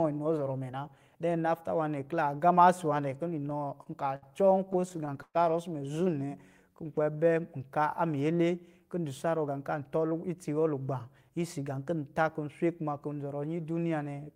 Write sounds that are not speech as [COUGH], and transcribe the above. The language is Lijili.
inɔ zɔrɔ mɛ na [UNINTELLIGIBLE] wa nɛ, ki la gama isi wa nɛ, kɔ̄ ni nɔɔ, nka cɔɔnko isi gā ka zɔrɔ isi mɛ zum nɛ, kɔ̄ kpɛ n ka a miyɛlɛ kɔ̄ di savɔ gā ka tɔ itsi wɔ lugba isi gā kɔ̄ ta kɔ̄ swe kuma kin zɔrɔnyi duniya nɛ